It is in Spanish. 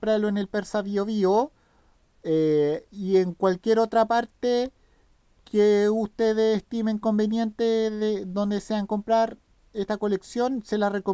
comprarlo en el Persa Bio Bio. y en cualquier otra parte que ustedes estimen conveniente de donde sean comprar, esta colección se la